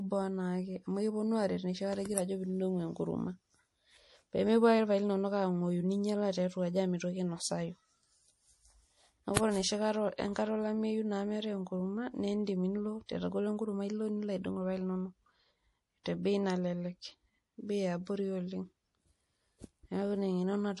boo anaake amu ekiponu aaret enoshi kata injo pin`dongu enkurma pemepuo ake irpaek linonok anguoyu ninyiala tiatua aji amu mitoki ainosayu . niaku ore enoshi kata enkata olameyu naa meetae enkurma nindim nilo etagolo enkurma nilo aidong irpaek linonok te bei nalelek oleng ,bei eabori oleng, niaku ina